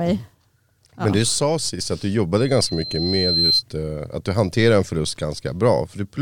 mig. Ja. Men du sa sist att du jobbade ganska mycket med just uh, att du hanterar en förlust ganska bra. För du